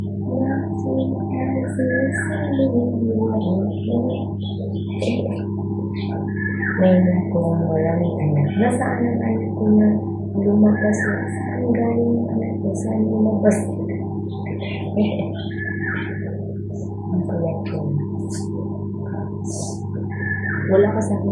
Ngayon ko ang maraming anak. Nasaan ang anak ko na lumabas? Saan galing ang anak ko? Saan lumabas? ang kulat ko. Wala kasi akong